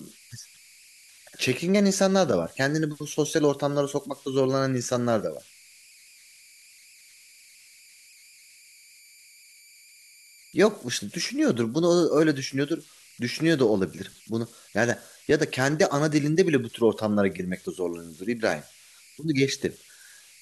çekingen insanlar da var. Kendini bu sosyal ortamlara sokmakta zorlanan insanlar da var. Yok işte düşünüyordur. Bunu öyle düşünüyordur. Düşünüyor da olabilir. Bunu yani ya da kendi ana dilinde bile bu tür ortamlara girmekte zorlanıyordur İbrahim. Bunu geçtim.